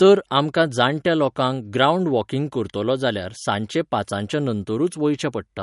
तर आमकां जाणट्या लोकांक ग्रावंड वॉकिंग करतलो जाल्यार सांजचें पांचाच्या नंतरूच वयचें पडटा.